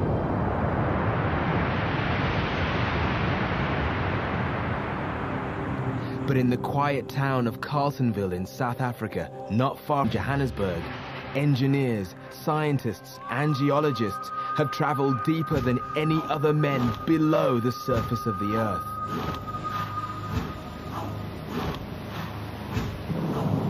but in the quiet town of Carltonville in South Africa, not far Johannesburg, engineers, scientists, and geologists have traveled deeper than any other men below the surface of the Earth.